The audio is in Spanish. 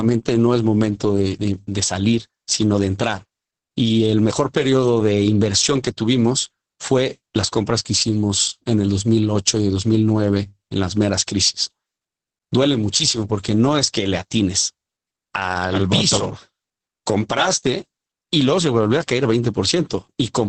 claramente no es momento de, salir, sino de entrar. Y el mejor periodo de inversión que tuvimos fue las compras que hicimos en el 2008 y 2009 en las meras crisis. Duele muchísimo porque no es que le atines al, piso. Compraste y luego se volvió a caer 20% y